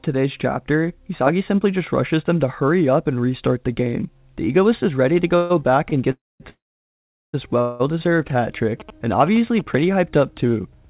today's chapter, Isagi simply just rushes them to hurry up and restart the game. The egoist is ready to go back and get this well-deserved hat trick, and obviously pretty hyped up too.